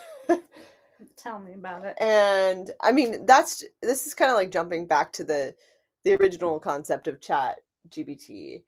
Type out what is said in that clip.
Tell me about it. And I mean, that's this is kind of like jumping back to the the original concept of chat GBT.